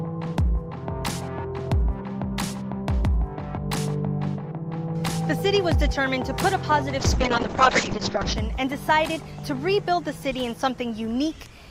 The city was determined to put a positive spin on the property destruction and decided to rebuild the city in something unique,